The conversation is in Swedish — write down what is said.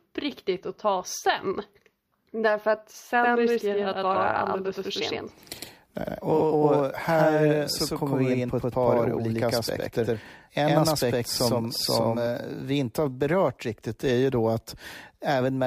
riktigt och ta sen. Därför att sen riskerar det att vara alldeles för sent. Och, och, här så kommer vi in på ett par olika aspekter. En aspekt som, som eh, vi inte har berört riktigt är ju då att även med